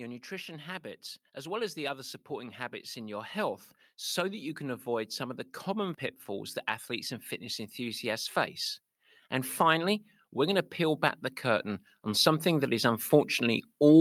your nutrition habits, as well as the other supporting habits in your health, so that you can avoid some of the common pitfalls that athletes and fitness enthusiasts face. And finally, we're going to peel back the curtain on something that is unfortunately all